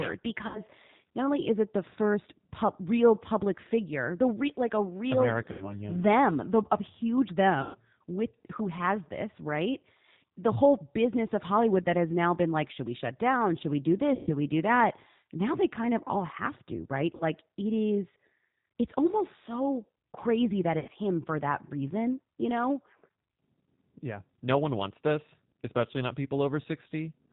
yeah. because not only is it the first real public figure the re- like a real american one yeah them the a huge them with who has this right the whole business of Hollywood that has now been like, should we shut down? Should we do this? Should we do that? Now they kind of all have to, right? Like it is, it's almost so crazy that it's him for that reason, you know? Yeah. No one wants this, especially not people over 60.